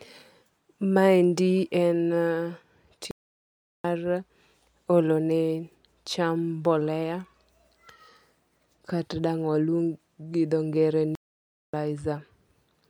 Ma endi en tich mar olo ne cham mbolea. Kata dang' waluong go dho ngere fertilizer.